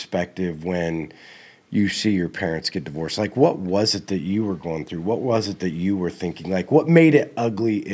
perspective when you see your parents get divorced like what was it that you were going through what was it that you were thinking like what made it ugly